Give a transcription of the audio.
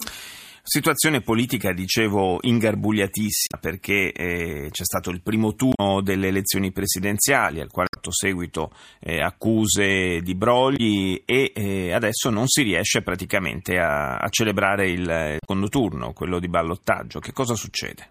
Situazione politica, dicevo, ingarbugliatissima perché eh, c'è stato il primo turno delle elezioni presidenziali al quale fatto seguito eh, accuse di brogli e eh, adesso non si riesce praticamente a, a celebrare il, il secondo turno, quello di ballottaggio. Che cosa succede?